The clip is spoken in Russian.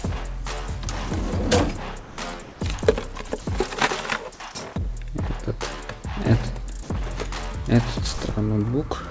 Этот. Этот старый ноутбук